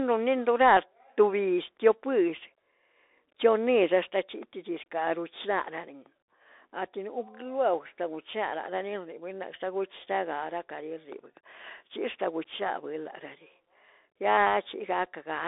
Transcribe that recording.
nindoꞌrar to biull topiull, c̱honiillz axt chindidixkaꞌarochlaꞌlarin atinogglweo xtagucharalenerli buennix̱agolch xagaraꞌ karerixbgə ̱c̱hix̱taoguchaꞌ wilarerə yaa c̱hi gak